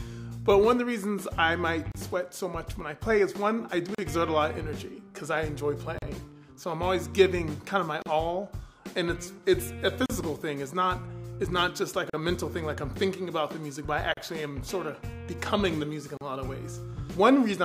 But one of the reasons I might sweat so much when I play is one, I do exert a lot of energy because I enjoy playing. So I'm always giving kind of my all, and it's it's a physical thing. It's not it's not just like a mental thing, like I'm thinking about the music, but I actually am sort of becoming the music in a lot of ways. One reason